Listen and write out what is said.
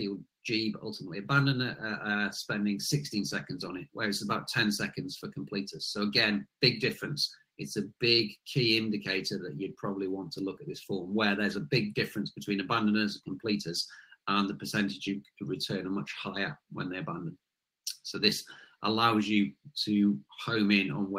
field G ultimately abandon it, are uh, uh, spending 16 seconds on it, whereas it's about 10 seconds for completers. So again, big difference it's a big key indicator that you'd probably want to look at this form where there's a big difference between abandoners and completers and the percentage you return are much higher when they abandon. So this allows you to home in on where